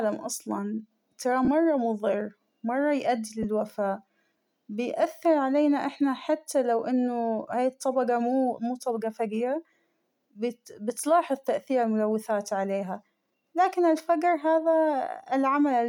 أصلاً ترى مرة مضر مرة يؤدى للوفاة ، بيأثر علينا احنا حتى لو انو هى الطبقة مو مو طبقة فقيرة بتلاحظ تاثير الملوثات عليها ، لكن الفقر هذا العمل